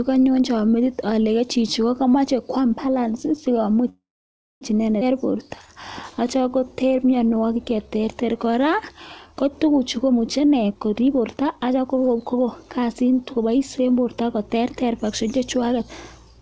konyonchon metit olee ko chichii komoche kwaam balance sikomuch inendet koter borto ak kityo koter mionwokik cheterter, kora ko tukuchu komuche nee korib borto akityo koko kasit en borto koterter function chechechwaket.